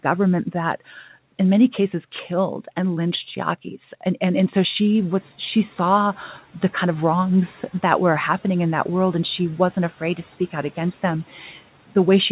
government that in many cases killed and lynched Yaquis. And, and and so she was she saw the kind of wrongs that were happening in that world and she wasn't afraid to speak out against them. The way she